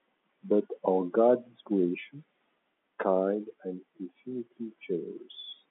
But our God is gracious, kind and infinitely generous.